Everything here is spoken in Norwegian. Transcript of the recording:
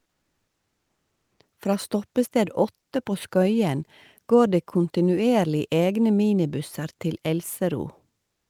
Fra stoppested 8 på Skøyen går det kontinuerlig egne minibusser til Elsero.